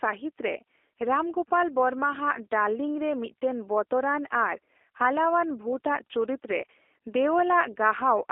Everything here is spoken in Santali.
ᱥᱟᱹᱦᱤᱛ ᱨᱮ, ᱨᱟᱢ ᱜᱳᱯᱟᱞ ᱵᱚᱨᱢᱟ ᱟᱜ ᱰᱟᱨᱞᱤᱝ ᱨᱮ ᱢᱤᱫᱴᱟᱝ ᱵᱚᱛᱚᱨᱟᱱ ᱟᱨ ᱦᱟᱞᱟᱣᱟᱱ ᱵᱷᱩᱛᱼᱟᱜ ᱪᱩᱨᱤᱛ ᱨᱮ ᱫᱮᱣᱚᱞ ᱟᱜ ᱜᱟᱦᱟᱣ